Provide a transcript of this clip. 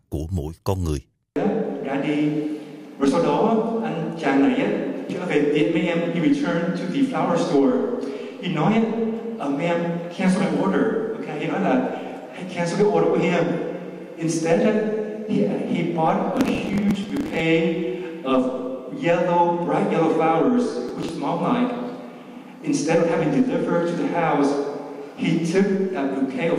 của mỗi con người. Đã đi, rồi sau đó anh chàng này trở về điện mấy em, he returned to the flower store. He nói, uh, em cancel my order. Okay, he nói là, I cancel the order của him. Instead, he, he bought a huge bouquet of yellow, bright yellow flowers, which is mom-like. Instead of having delivered to the house, he took a bouquet of